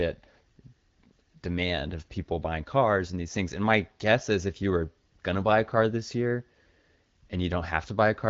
demand of people buying cars and these things. And my guess is if you were going to buy a car this year, and you don't have to buy a car